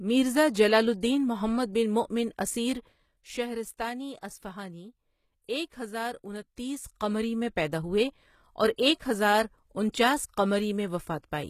میرزا جلال الدین محمد بن مؤمن اسیر شهرستانی اصفهانی ایک ہزار انتیس قمری میں پیدا ہوئے اور ایک ہزار انچاس قمری میں وفات پائ۔